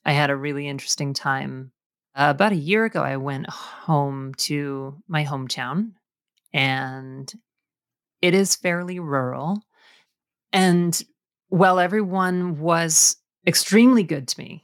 I had a really interesting time. Uh, about a year ago, I went home to my hometown, and it is fairly rural. And while everyone was extremely good to me